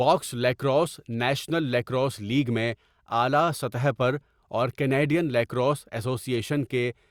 box lacrosse national lacrosse league میں اعلیٰ سطح پر اور کینیڈین لیکروس ایسوسی ایشن کے